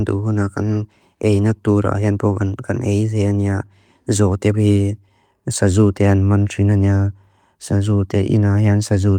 duhuna kan eina tura hempo kan eizia niya. Zote bi sa zutean man txina niya. Sa zute ina hea. Sa